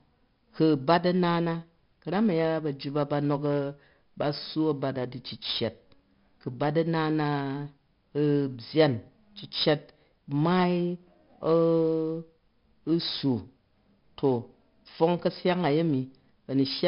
ku bat a̱na na ka̱ram aya ba̱jju ba, ba nok, ba ssu abat a di ciccat, ku bat a̱na na ɓyyan ciccat mai ssu to pfwong ka̱seyang a̱ yemi, a̱ nu shya